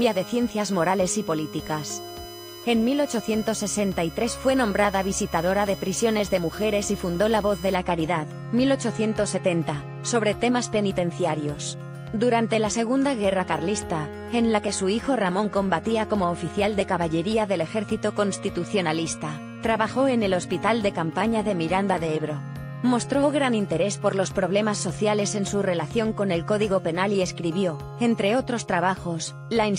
de Ciencias Morales y Políticas. En 1863 fue nombrada visitadora de prisiones de mujeres y fundó La Voz de la Caridad, 1870, sobre temas penitenciarios durante la Segunda Guerra Carlista, en la que su hijo Ramón combatía como oficial de caballería del ejército constitucionalista. Trabajó en el hospital de campaña de Miranda de Ebro. Mostró gran interés por los problemas sociales en su relación con el Código Penal y escribió, entre otros trabajos, La